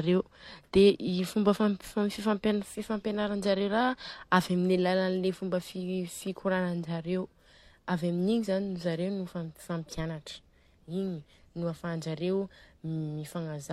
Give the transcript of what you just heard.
zareo. Dia i fomba ifampy, ififampenaranjareo raha a avy amin'ny alalan'ny fomba fifampikorananjareo, avy amin'igny zany zareo mifampianatra. Iny nô afahanjareo mifagnazava